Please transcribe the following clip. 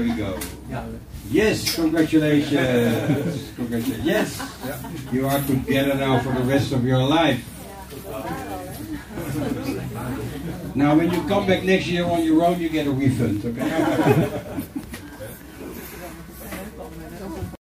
we go. Yeah. Yes, congratulations. congratulations. Yes, you are together now for the rest of your life. Now, when you come back next year on your own, you get a refund, okay?